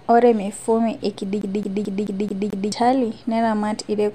Ore mifumi e kidijitalii neramat